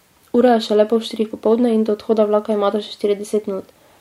Ura je šele pol štirih popoldne in do odhoda vlaka imata še štirideset minut.